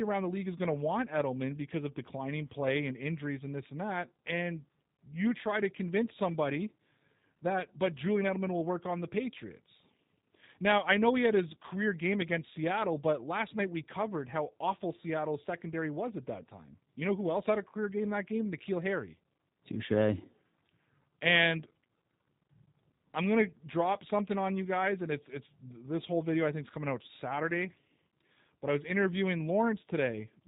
around the league is going to want Edelman because of declining play and injuries and this and that. And you try to convince somebody that, but Julian Edelman will work on the Patriots. Now, I know he had his career game against Seattle, but last night we covered how awful Seattle's secondary was at that time. You know who else had a career game that game? N'Keal Harry. Touche. And I'm gonna drop something on you guys, and it's it's this whole video I think is coming out Saturday. But I was interviewing Lawrence today